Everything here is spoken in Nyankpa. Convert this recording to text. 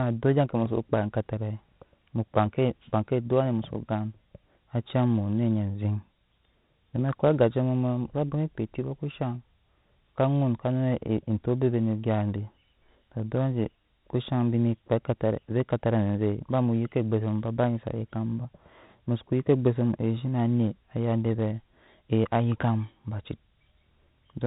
duk egya ke mu su kpaa ekatarai mu kpaa ke kpaa ke duk awaje mu soo gan a ciya mu de vɛɛ mu we onet nyɛ aziŋ domi akoi agajemu abɔɔbɔnɔ sa bwoma kpaa eti ba kusha ka ŋun ka nuna etok beb egap be to duk avɛɛ kushaŋ bine kpaa ekatawi ve ekatarai vovi ba mu yik ke egbuse mu ba ba nyi sa yik ka mu ba musko yik ke egbuse e shine anet a de vɛɛ e ayik kam baci